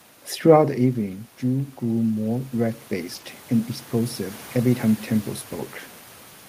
Throughout the evening Drew grew more red-faced and explosive, every time Temple spoke.